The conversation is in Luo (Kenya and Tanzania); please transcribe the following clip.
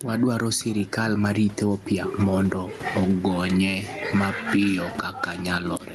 Waduaro sirkal mar Ethiopia mondo ogonye mapiyo kaka nyalore.